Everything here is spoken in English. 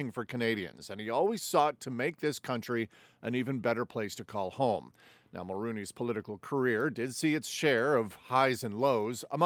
for Canadians, and he always sought to make this country an even better place to call home. Now, Mulroney's political career did see its share of highs and lows.